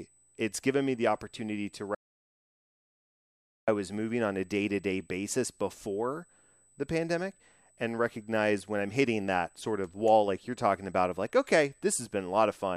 it's given me the opportunity to I was moving on a day to day basis before the pandemic and recognize when I'm hitting that sort of wall, like you're talking about, of like, okay, this has been a lot of fun